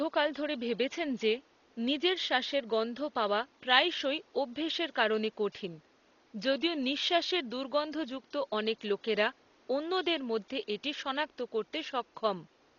দীর্ঘকাল ধরে ভেবেছেন যে, নিজের শ্বাসের গন্ধ পাওয়া প্রায়শই অভ্যাসের কারণে কঠিন, যদিও নিঃশ্বাসের দুর্গন্ধযুক্ত অনেক লোকেরা অন্যদের মধ্যে এটি সনাক্ত করতে সক্ষম।